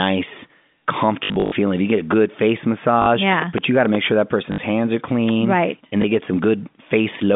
nice, comfortable feeling. If you get a good face massage, yeah. but you got to make sure that person's hands are clean. Right. And they get some good face